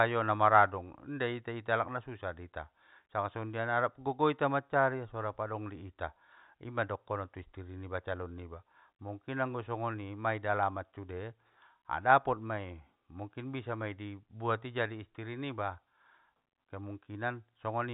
kayo namaradong, inda ita i, ita alak nasusah dita, sanga songondiana rap gogo ita mancari, so rap adong di ita. Ima dokonon tu istiri niba, calon niba, mungkin anggo songoni, mai dalaman sude, a dapot mei, mungkin bisa mai ibuat jadi istiri niba, kemungkinan songonima